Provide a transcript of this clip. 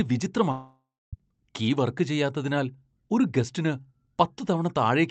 വിചിത്രമാണ്, key work ചെയ്യാത്തതിനാൽ ഒരു ഗസ്റ്റിന് പത്ത് തവണ താഴേക്ക്